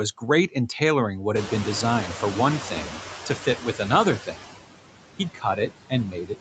was great in tailoring what had been designed for one thing to fit with another thing. He cut it and made it